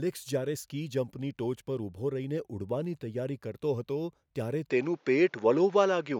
Alex જ્યારે ski જમ્પની ટોચ પર ઊભો રહીને ઉડવાની તૈયારી કરતો હતો, ત્યારે તેનું પેટ વલોવવા લાગ્યું.